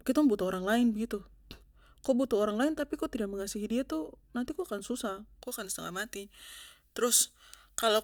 kitong butuh orang lain begitu, ko butuh orang lain tapi ko tidak mengasihi dia tuh nanti ko akan susah ko akan stengah mati trus kalo